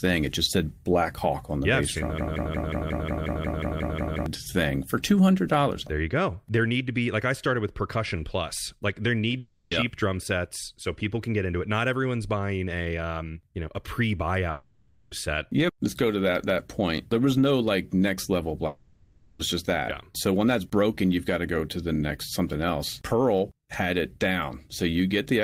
thing. It just said Blackhawk on the yeah, bass drum. thing for $200. There you go. There need to be, like, I started with Percussion Plus. Like, there need yeah. cheap drum sets so people can get into it. Not everyone's buying a, um, you know, a pre buyout set. Yep. Let's go to that, that point. There was no, like, next level Black was just that. Yeah. So when that's broken, you've got to go to the next something else. Pearl had it down. So you get the